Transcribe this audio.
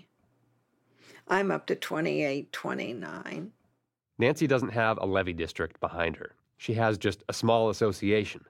I'm up to 28, 29. Nancy doesn't have a levee district behind her. She has just a small association,